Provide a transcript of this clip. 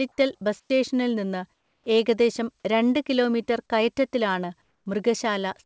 Tallital bus സ്റ്റേഷനിൽ നിന്ന് ഏകദേശം രണ്ട് കിലോമീറ്റർ കയറ്റത്തിലാണ് മൃഗശാല